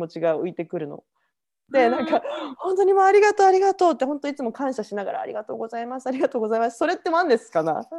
持ちが浮いてくるの。でなんか本当にもうありがとうありがとうって本当いつも感謝しながらありがとうございますありがとうございますそれって何ですかな